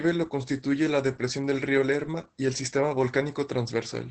lo constituye la depresión del Río Lerma y el sistema volcánico transversal.